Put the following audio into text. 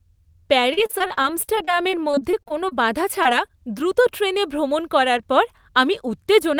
Paris আর আমস্টারডামের মধ্যে কোনো বাধা ছাড়া দ্রুত ট্রেনে ভ্রমণ করার পর আমি উত্তেজনায়